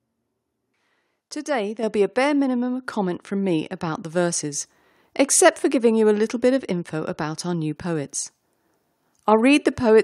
Today, there'll be a bare minimum of comment from me about the verses, except for giving you a little bit of info about our new poets. I'll read the poet's